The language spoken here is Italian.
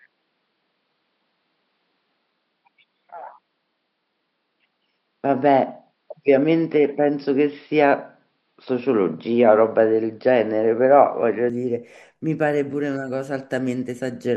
Vabbè, ovviamente penso che sia sociologia o roba del genere, però voglio dire, mi pare pure una cosa altamente